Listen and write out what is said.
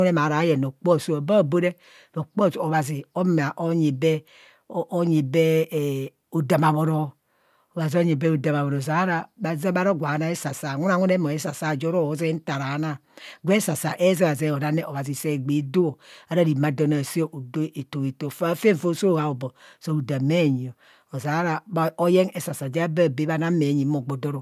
maa ra yee rokpo aasọọ abaabo re obhazi rokpo onyi bee anyi bee err hodam abhoro, obhazi onyi bee hodama bhoro ozeara bha ro gwa na esasa awunawune re mee asa sa ajo mo ro zee nta ra na, gwe esasa ezebhaze onaa re obhazi see gbee doo ara raa maa don aasạạ o ose tohoeto aafen foo soo haa abho aasoo dam bhe nyio. Ozeara oye esasa ja abhabee bha nang bhenyi no gbo do ro